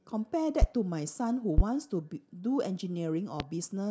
compare that to my son who wants to be do engineering or business